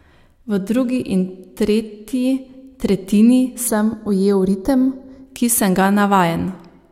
V drugi in tretji tretjini sem ujel ritem, ki sem ga navajen.